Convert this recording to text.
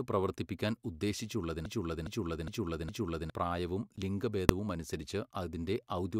പ്രവർത്തിപ്പിക്കാൻ ഉദ്ദേശിച്ചുള്ളതിനാൽ, പ്രായവും ലിംഗഭേദവും അനുസരിച്ച് അതിന്റെ